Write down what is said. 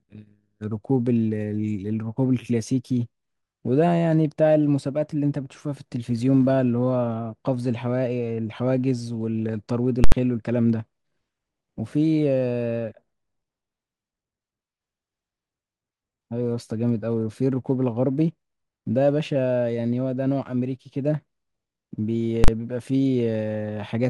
ركوب ال- ال- الركوب الكلاسيكي وده يعني بتاع المسابقات اللي انت بتشوفها في التلفزيون بقى اللي هو قفز الحواجز الحواجز والترويض الخيل والكلام ده وفي آه، ايوه يا اسطى جامد قوي وفي الركوب الغربي ده يا باشا يعني هو ده نوع امريكي كده بي- بيبقى فيه آه، حاجات